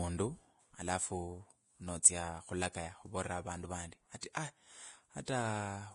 omundu alafu notsya khulakaya khuvolera avandu vandi ati aiii ata